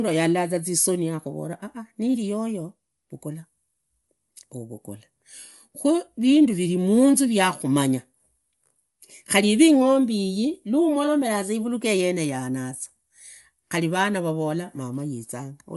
mundogo halla zisoni hakhuvola ah niri yoyo rugulla uvugula, khu vindu riri munzu ryakhumunya, khari ivee ingombe iyi lumoromeraza ivuluga yeyo yene yanaza kari rana vamunyi mama yiizanga,